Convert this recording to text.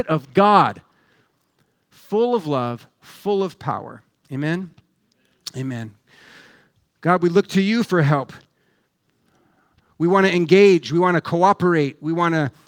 of God, full of love, full of power. Amen? Amen. God, we look to you for help. We want to engage, we want to cooperate, we want to